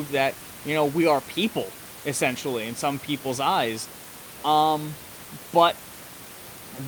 that you know we are people essentially in some people's eyes. Um, but